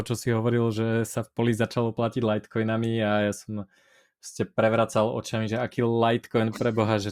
to, čo si hovoril, že sa v poli začalo platiť Litecoinami a ja som ste prevracal prostě očami, že aký Litecoin pre Boha, že